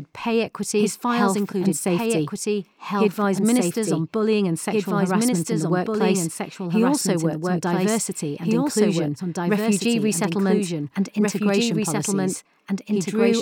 His files included pay equity, health, and safety. He advised ministers on bullying and sexual harassment in the workplace. He also worked on diversity and inclusion, refugee resettlement, and integration